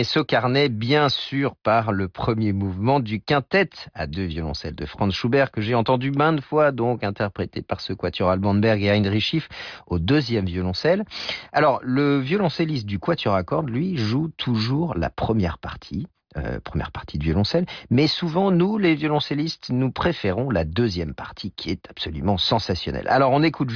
ce carnet, bien sûr, par le premier mouvement du quintet à deux violoncelles de Franz Schubert, que j'ai entendu maintes fois, donc interprété par ce quatuor Albanberg et Heinrich Schiff au deuxième violoncelle. Alors, le violoncelliste du quatuor à cordes, lui, joue toujours la première partie, euh, première partie de violoncelle. Mais souvent, nous, les violoncellistes, nous préférons la deuxième partie qui est absolument sensationnelle. Alors, on écoute